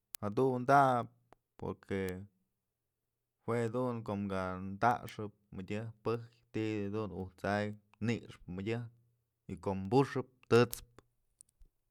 jadun da'a porque juedun ko'om ka taxëp mëdyëj pëyj ti'i dun ujt's a'ay ni'ixpë mëdyëjk y ko'om buxëp tët'spë.